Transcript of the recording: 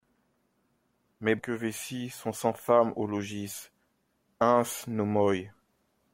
Mes que vécy sont sans femmes aux logiz, ains non moy.